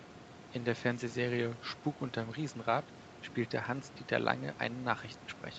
In der Fernsehserie Spuk unterm Riesenrad spielte Hans-Dieter Lange einen Nachrichtensprecher.